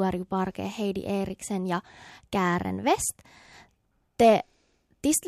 stuarjuparke Heidi Eriksen ja Käären West. Te tistli